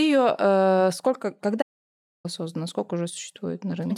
ее э, сколько, когда создана? Сколько уже существует на рынке?